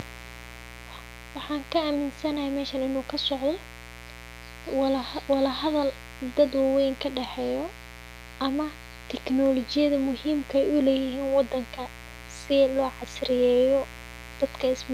Waxa kaaminsanahaay mesha inu kascdo wada hadal ama teknolajiyad kadaxeyso dadka sii lo casriyeyo